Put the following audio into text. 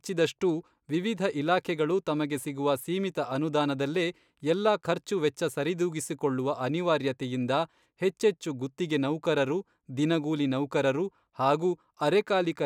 ಹೆಚ್ಚಿದಷ್ಟೂ ವಿವಿಧ ಇಲಾಖೆಗಳು ತಮಗೆ ಸಿಗುವ ಸೀಮಿತ ಅನುದಾನದಲ್ಲೇ ಎಲ್ಲ ಖರ್ಚುವೆಚ್ಚ ಸರಿದೂಗಿಸಿಕೊಳ್ಳುವ ಅನಿವಾರ್ಯತೆಯಿಂದ ಹೆಚ್ಚೆಚ್ಚು ಗುತ್ತಿಗೆ ನೌಕರರು, ದಿನಗೂಲಿ ನೌಕರರು ಹಾಗೂ ಅರೆಕಾಲಿಕ